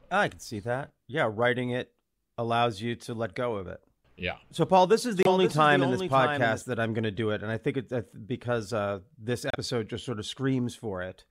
I can see that. Yeah, writing it allows you to let go of it. Yeah. So, Paul, this is the only time in this podcast that I'm going to do it, and I think it's uh, because uh, this episode just sort of screams for it.